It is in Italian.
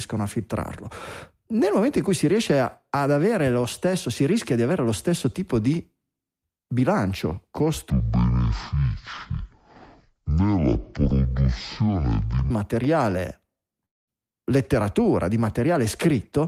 riescono a filtrarlo. Nel momento in cui si riesce a, ad avere lo stesso, si rischia di avere lo stesso tipo di bilancio costo-benefici nella produzione di materiale letteratura, di materiale scritto,